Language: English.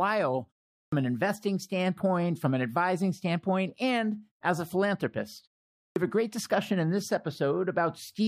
while from an investing standpoint, from an advising standpoint, and as a philanthropist. have a great discussion in this episode about Steve's